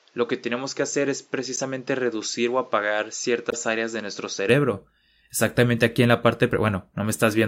lo que tenemos que hacer es precisamente reducir o apagar ciertas áreas de nuestro cerebro. Exactamente aquí en la parte, bueno, no me estás viendo,